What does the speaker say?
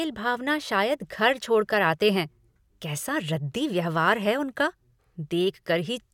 भावना शायद घर छोड़ कर आते हैं। कैसा रद्दी व्यवहार है उनका, देख कर ही